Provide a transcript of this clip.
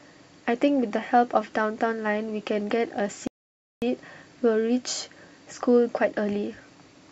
I think with the help of downtown line we can get A seat we'll reach school quite early